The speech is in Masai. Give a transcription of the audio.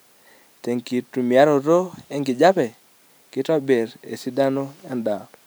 tenkitumiaroto enkijape keitobir esidano endaa.